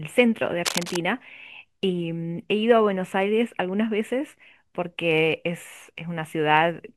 el centro de Argentina, y mm, he ido a Buenos Aires algunas veces porque es, es una ciudad